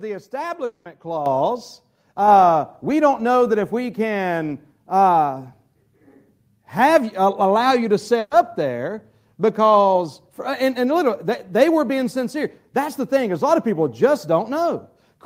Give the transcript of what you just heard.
the establishment clause, uh, we don't know that if we can uh, have uh, allow you to set up there because and, and literally they, they, were being sincere that's the thing is a lot of people just don't know